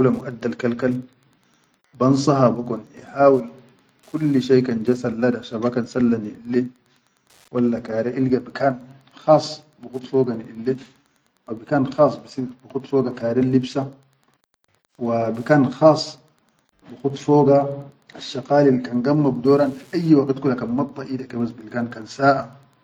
kula miʼaddal kal-kal, bansaha bikun ihawul kulli shai kan ja salla shaba kan salla niʼile walla kare ilga bikan khas bi khud foga niʼile haw bikan khas bikhud fogal karel libsa wa bikan khas bikhud foga asshaqalil kan gamman bidoran kan fi ayyi waqit kan madda ida kan saʼa